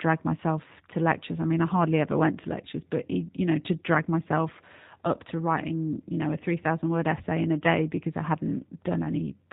drag myself to lectures. I mean, I hardly ever went to lectures, but, you know, to drag myself up to writing, you know, a 3,000 word essay in a day because I hadn't done any